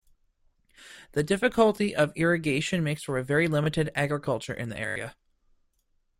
The difficulty of irrigation makes for a very limited agriculture in the area.